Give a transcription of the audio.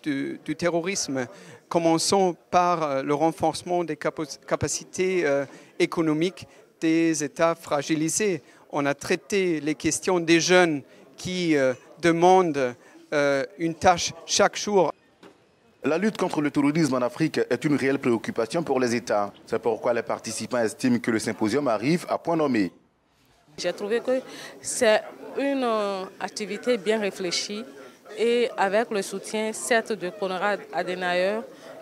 du, terrorisme. Commençons par le renforcement des capacités économiques des États fragilisés. On a traité les questions des jeunes qui euh, demande euh, une tâche chaque jour. La lutte contre le terrorisme en Afrique est une réelle préoccupation pour les États. C'est pourquoi les participants estiment que le symposium arrive à point nommé. J'ai trouvé que c'est une euh, activité bien réfléchie et avec le soutien certes de Conrad Adenauer,